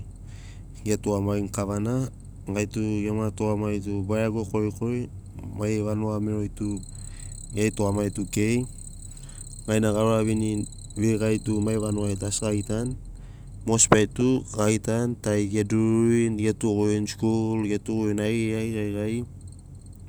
ge tugamagini kavana gai tu gema tugamagi tu barego korikori mai vanuga merori tu geri tugamagi tu kei gaina ga uravinirini veigari tu mai vanugai tu asi gagitani mosbi ai tu gagitani tari ge dururini skul ge tugurini ai geri ai geri gari